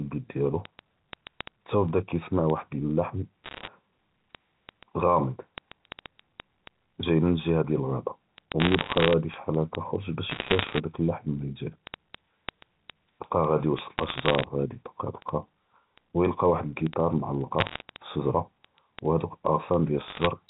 אלבית דיאלו, תאודא כיסמע וחד אללחן, ע’אמצ, ג’אי מן אלג’יה דיאל אלע’אבה, ו מן בקא ראדי פחאל האכא חרג באש יכתאשעף דאכ אללחן מן ג’אי, בקא ראדי פוסט אלאשג’אר ראדי דקא דקא, ו ילקא וחד אלקיתאר מעַלְקָה, פי אלשג’רה ו האדוק אלאע’צאן דיאל אלשג’ר